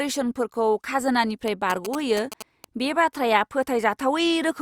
करप'रेसनफोरखौ खाजोनानिफ्राय बारग'होयो बे बाथ्राया फोथायजाथावै